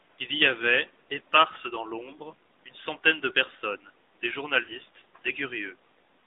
Il y avait, éparses dans l'ombre, une centaine de personnes, des journalistes, des curieux.